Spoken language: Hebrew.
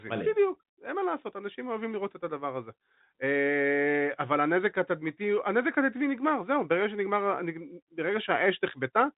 מלא. בדיוק, אין מה לעשות, אנשים אוהבים לראות את הדבר הזה. אה, אבל הנזק התדמיתי, הנזק התדמיתי נגמר, זהו, ברגע, שנגמר, ברגע שהאש נחבטה,